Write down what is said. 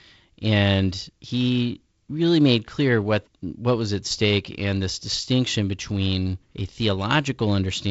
And he really made clear what what was at stake and this distinction between a theological understanding